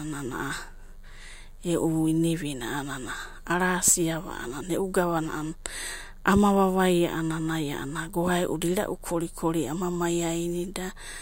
a'anana, e'u inivina arasiava a'anana e'u gavana, a'anana ama vavaia a'anana a'anana goae'uda irau'korikori ama nai'ainida